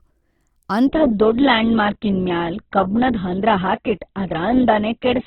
ಅಂಥಾ ದೊಡ್ಡ್ ಲ್ಯಾಂಡ್‌ಮಾರ್ಕಿನ್ ಮ್ಯಾಲ್ ಕಬ್ಣದ್ ಹಂದ್ರ ಹಾಕಿಟ್ಟ್ ಅದ್ರ್‌ ಅಂದಾನೇ